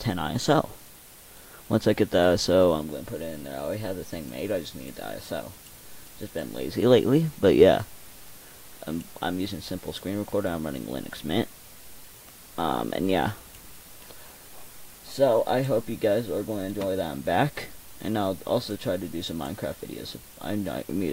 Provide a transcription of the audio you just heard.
10 ISO. Once I get the ISO, I'm going to put it in there. I already have the thing made, I just need the ISO. Just been lazy lately, but yeah. I'm, I'm using Simple Screen Recorder, I'm running Linux Mint. Um, and yeah, so, I hope you guys are going to enjoy that I'm back. And I'll also try to do some Minecraft videos. I need